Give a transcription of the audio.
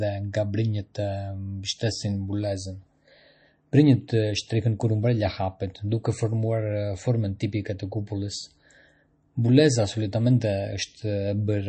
dhe nga brinjët që mbështesin mbulesën. Brinjët shtrihen kur umbella hapet, duke formuar formën tipike të kupolës. Mbulesa, solitamente e bërë